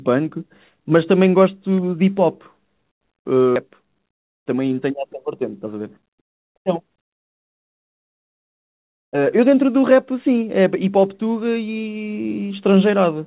punk, mas também gosto de hip hop, eh, rap. Também tenho essa vertente, estás a ver? Ah, eu dentro do rap, sim, é hip hop tuga e estrangeirada.